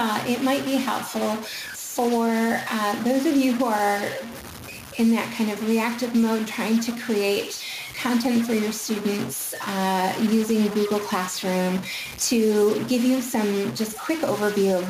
thought it might be helpful for uh, those of you who are in that kind of reactive mode, trying to create content for your students uh, using Google Classroom to give you some just quick overview of